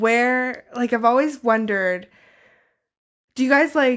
Where like I've always wondered do you guys like